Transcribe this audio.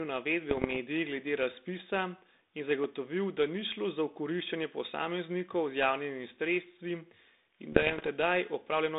navedbe v medijih glede razpisa in zagotovil, da ni šlo za okoriščanje posameznikov z javnimi sredstvi in da je na tedaj opravljeno